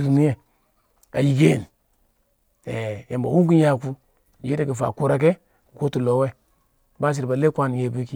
niyɛ a yika nɪ ech Yamba a wurnkin yaks kə fan kʊrakɛ kɪ kists longɪm wa ba shɪdo ba lɛ kwaan yɛbʊ kɪ